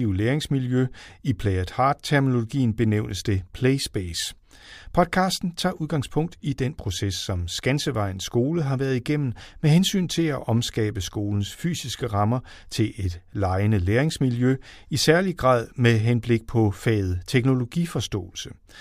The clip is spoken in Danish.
læringsmiljø. I Play at Heart-terminologien benævnes det Playspace. Podcasten tager udgangspunkt i den proces, som Skansevejens skole har været igennem med hensyn til at omskabe skolens fysiske rammer til et lejende læringsmiljø, i særlig grad med henblik på faget teknologiforståelse.